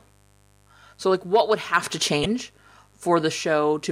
So, like, what would have to change for the show to